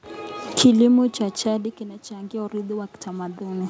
Kilimo cha jadi kinachangia urithi wa kitamaduni.